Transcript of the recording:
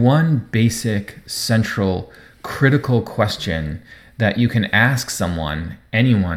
one basic, central, critical question that you can ask someone, anyone